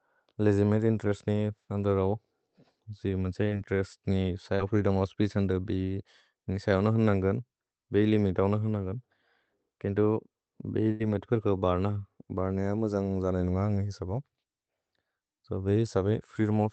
Legitimate interest नि अन्दर् हो जि मन्छे इन्तेरेस्त् नि सय फ्रीदोम् ओफ् स्पीछ् सन्द। भि नि सय ओन थन्गन्, बि लिमित् ओन थन्गन् केन्तो बि लिमित् पेर्के बर्न। भर्न य म जन्गु ज नन्ग सो बे सबे फ्रीदोम् ओफ्